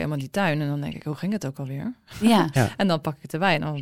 helemaal die tuin en dan denk ik, hoe ging het ook alweer? Ja. En dan pak ik het erbij en dan